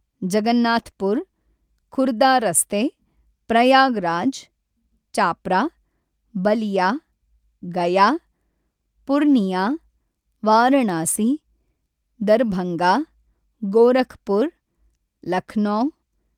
ಜಗನ್ನಾಥ್ ಪುರ್, ಖುರ್ದಾ ರಸ್ತೆ, Prayagraj, Chhapra, Ballia, Gaya, Purnia, Varanasi, Darbhanga, Gorakhpur, Lucknow,